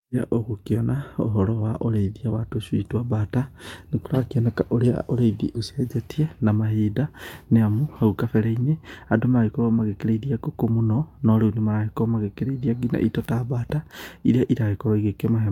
Rĩrĩa ũgũkĩona ũhoro wa ũrĩithia wa tũcui twa mbata, nĩ kũrakĩoneka ũrĩa ũrĩithi ũgĩcenjetie na mahinda, nĩ amu hau kabere-inĩ, andũ magĩkoragwo magĩkĩrĩithia ngũkũ mũno no rĩu nĩ maragĩkorwo magĩkĩrĩithia nginya indo ta mbata irĩa iragĩkorwo ĩgĩkĩmahe